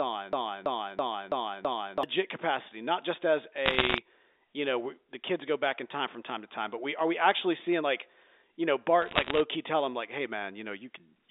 Thawne legit capacity, not just as a, you know, the kids go back in time from time to time, but we are we actually seeing like, you know, Bart like low key tell him like, hey man, you know, you could